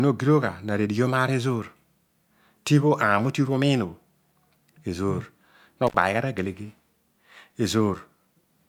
mogirogh gha ara edighiom aar ezoor. tibho ami umute uru umiin õ. ezor nogbai aragele. ezor